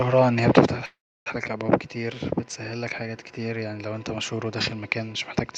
الشهرة ان هي بتفتحلك ابواب كتير بتسهلك حاجات كتير يعني لو انت مشهور وداخل مكان مش محتاج